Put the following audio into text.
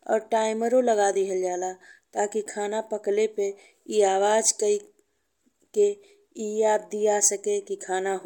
और टिमारो लगा दीहल जाला ताकि खाना पकले पे ए आवाज कई के ए याद दिया सके कि खाना